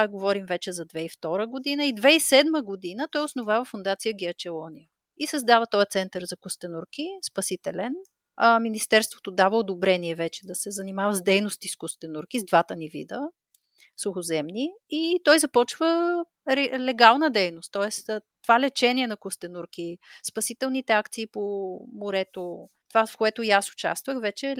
говорим вече за 2002 година. И 2007 година той основава фундация Геачелония. и създава този център за костенурки, спасителен. министерството дава одобрение вече да се занимава с дейности с костенурки, с двата ни вида, сухоземни и той започва легална дейност, т.е. това лечение на костенурки, спасителните акции по морето, това в което и аз участвах, вече е